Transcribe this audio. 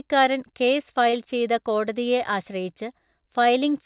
case file ചെയ്ത കോടതിയെ ആശ്രയിച്ച് ഫയലിംഗ്